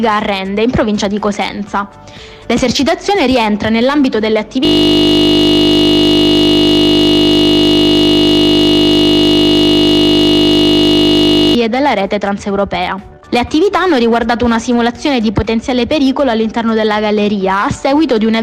a Rende, in provincia di Cosenza. L'esercitazione rientra nell'ambito delle attività gallerie della rete transeuropea. Le attività hanno riguardato una simulazione di potenziale pericolo all'interno della galleria a seguito di un